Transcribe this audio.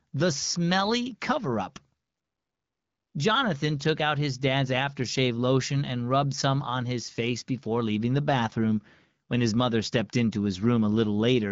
The Smelly Cover Up. Jonathan took out his dad's aftershave lotion and rubbed some on his face before leaving the bathroom. When his mother stepped into his room a little later,